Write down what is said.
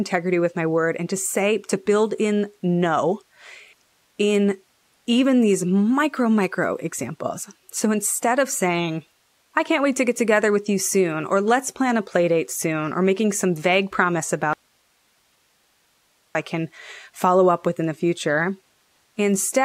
integrity with my word and to say, to build in no in even these micro, micro examples. So instead of saying, I can't wait to get together with you soon, or let's plan a play date soon, or making some vague promise about I can follow up with in the future, Instead,